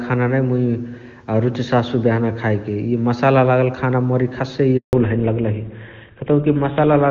खाना नै मुइ रुचसासु बेहना खाएके । इअ मसाल लागल खान मोर इअ खास्सै डौल हैने लगलही । कतउकी मसाला